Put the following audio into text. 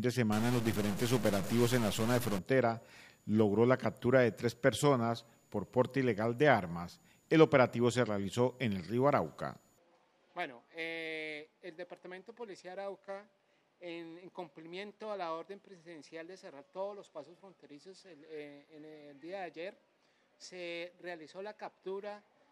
de semana en los diferentes operativos en la zona de frontera logró la captura de tres personas por porte ilegal de armas. El operativo se realizó en el río Arauca. Bueno, eh, el Departamento Policía de Arauca, en, cumplimiento a la orden presidencial de cerrar todos los pasos fronterizos eh, en el día de ayer, se realizó la captura